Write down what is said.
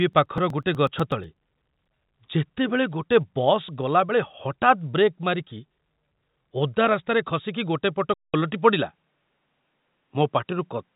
ପାଖର ଗୋଟେ ଗଛ ତଳେ, ଯେତେବେଳେ ଗୋଟେ ବସ୍ ଗଲାବେଳେ ହଠାତ୍ ବ୍ରେକ୍ ମାରିକି ଓଦା ରାସ୍ତାରେ ଖସିକି ଗୋଟେ ପଟକୁ ଓଲଟି ପଡ଼ିଲା, ମୋ' ପାଟିରୁ